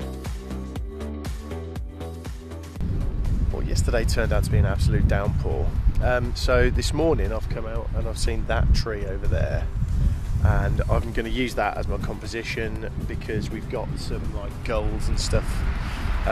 yesterday turned out to be an absolute downpour. Um, so this morning I've come out and I've seen that tree over there and I'm going to use that as my composition because we've got some like gulls and stuff